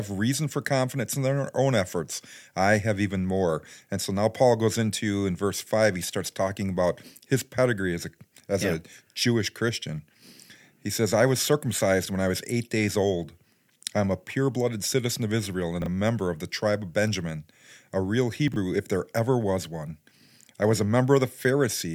reason for confidence in their own efforts, I have even more. And so now Paul goes into, in verse 5, he starts talking about his pedigree as a, as yeah. a Jewish Christian. He says, I was circumcised when I was eight days old. I'm a pure blooded citizen of Israel and a member of the tribe of Benjamin, a real Hebrew if there ever was one. I was a member of the Pharisees